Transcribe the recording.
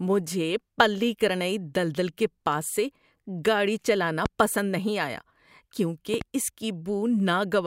مجھے پلی کرنئی دلدل کے پاس سے گاڑی چلانا پسند نہیں آیا کیونکہ اس کی بو ناگوار